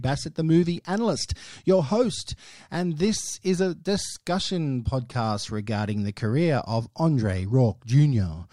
Bassett, the movie analyst, your host, and this is a discussion podcast regarding the career of Andre Rourke Jr.,